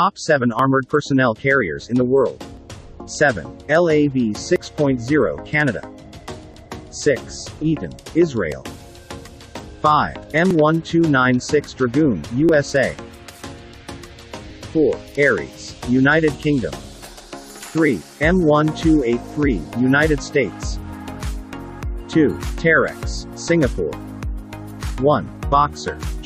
top 7 armored personnel carriers in the world. 7. LAV 6.0 Canada. 6. Eitan, Israel. 5. M1296 Dragoon, USA. 4. Ares, United Kingdom. 3. M1283, United States. 2. Terrex, Singapore. 1. Boxer,